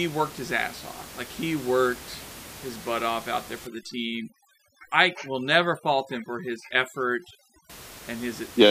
worked his ass off. Like he worked his butt off out there for the team. I will never fault him for his effort and his yes